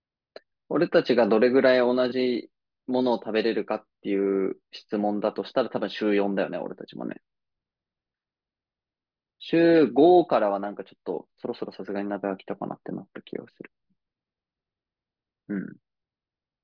俺たちがどれぐらい同じものを食べれるかっていう質問だとしたら多分週4だよね、俺たちもね。週5からはなんかちょっとそろそろさすがに鍋飽きたかなってなった気がする。うん。